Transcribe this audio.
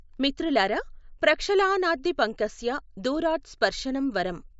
మిత్రులారా, ప్రక్షళానాద్ధి పంకస్య దూరాత్ స్పర్షనమ్ వరమ్